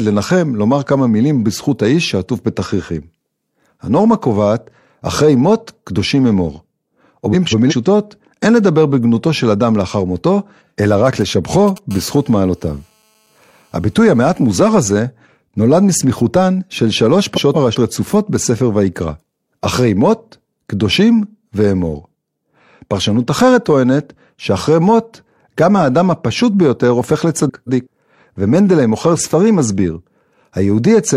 לנחם, לומר כמה מילים בזכות האיש שעטוף בתכריכים. הנורמה קובעת, אחרי מות קדושים אמור. או במילים פשוטות, אין לדבר בגנותו של אדם לאחר מותו, אלא רק לשבחו בזכות מעלותיו. הביטוי המעט מוזר הזה נולד מסמיכותן של שלוש פרשות רצופות בספר ויקרא. אחרי מות, קדושים ואמור. פרשנות אחרת טוענת שאחרי מות, גם האדם הפשוט ביותר הופך לצדיק. ומנדלי מוכר ספרים מסביר, היהודי אצל